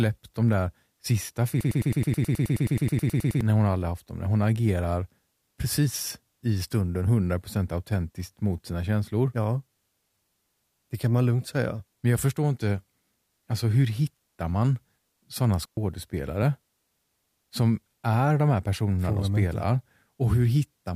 släppt de där sista filtren. nej, hon har aldrig haft dem. Hon agerar precis i stunden 100% autentiskt mot sina känslor. Ja, det kan man lugnt säga. Men jag förstår inte, alltså hur hittar man sådana skådespelare som är de här personerna Får de spelar? Inte. Och hur hittar